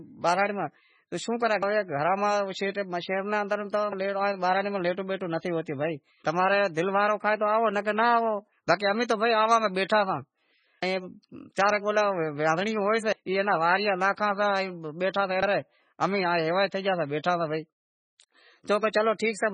بہراڑی ماہ شوں کرے گھراں ماں شیٹے بہراڑی ماہ لیٹوں بیٹوں نتھی ہوتیوں تمہاری دل وارو کھائے تو آوو نھ کہے تو ناں آووباقی امیں تو بھائی بیٹھا ساں اہئں چاراں بولاں ہوے بیٹھا ساں بھائی، تو کہے چلو ٹھیک سے